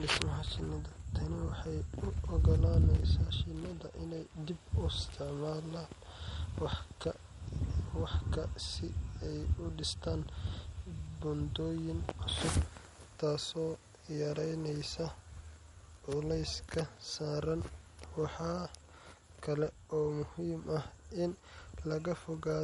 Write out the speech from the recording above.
dhismaha shinnida. Tani waxay u oggolaanaysaa shinnida inay dib u isticmaalaan wax-ka si ay u dhistaan buundooyin cusub, taasoo yareyneysa culayska saaran. Waxaa kale oo muhiim ah in laga fogaado